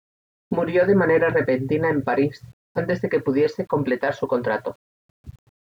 Murió de manera repentina en París, antes de que pudiese completar su contrato.